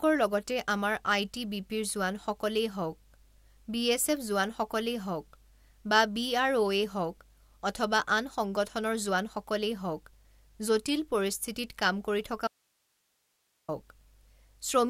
লগতে আমাৰ I T B পিৰ জোৱানসকলেই হওঁক, বিএছএফ জোৱানসকলেই হওঁক, বা বি আৰ অ'ৱেই হওঁক অথবা আন সংগঠনৰ জোৱানসকলেই হওঁক, জটিল পৰিস্থিতিত কাম কৰি থকা হওঁক, শ্ৰমিক